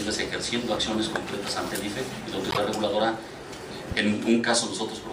es ejerciendo acciones completas ante el IFE y la reguladora, en un caso nosotros